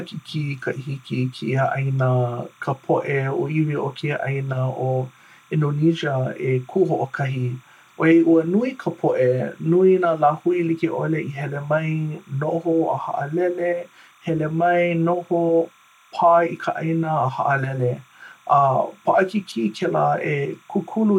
paʻakikī ka hiki i kēia ʻāina ka poʻe ʻōiwi o kēia ʻāina ʻo indonesia e kū hoʻokahi. ʻoiai ua nui ka poʻe nui nā lāhui like ʻole i hele mai, noho, a haʻalele, hele mai, noho, pā i ka ʻāina a haʻalele a paʻakikī kēlā e kūkulu